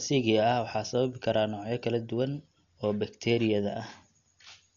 fasikiga ah waxaa sababi kara noocyo kala duwan oo bakteeriyada ah.